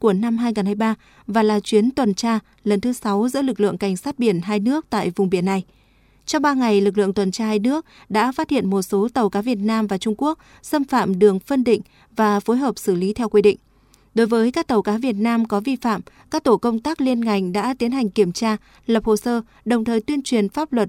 của năm 2023 và là chuyến tuần tra lần thứ 6 giữa lực lượng cảnh sát biển hai nước tại vùng biển này. Trong 3 ngày, lực lượng tuần tra hai nước đã phát hiện một số tàu cá Việt Nam và Trung Quốc xâm phạm đường phân định và phối hợp xử lý theo quy định. Đối với các tàu cá Việt Nam có vi phạm, các tổ công tác liên ngành đã tiến hành kiểm tra, lập hồ sơ, đồng thời tuyên truyền pháp luật